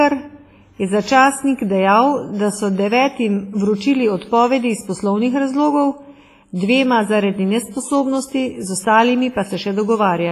je za časnik dejal, da so devetim vročili odpovedi iz poslovnih razlogov, dvema zaradi nesposobnosti, z ostalimi pa se še dogovarjajo.